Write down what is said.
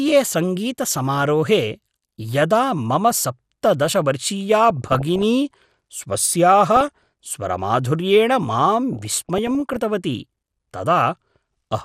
सङ्गीतसमारोहे यदा मम सप्तदश वर्षीया भगिनी स्वस्याः स्वरमाधुर्येण मां विस्मयं कृतवती तदा